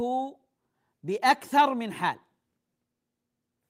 باكثر من حال